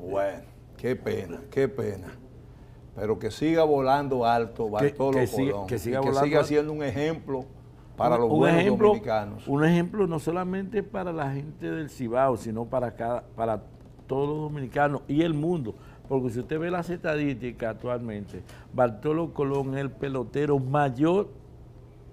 Bueno, qué pena, qué pena pero que siga volando alto Bartolo que, Colón. que siga, siendo un ejemplo para los buenos dominicanos. Un ejemplo no solamente para la gente del Cibao, sino para, cada, para todos los dominicanos y el mundo. Porque si usted ve las estadísticas actualmente, Bartolo Colón es el pelotero mayor,